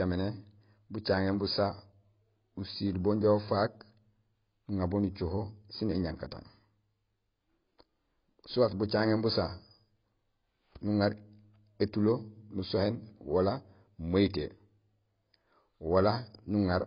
nicaméné: bucaŋéén busa usiil bo inja ufaak nuŋa bo nucoho sin éñankatang, soit bucaŋéén busa nuŋaar étulo nusohéén wala mayitee wala nuŋaar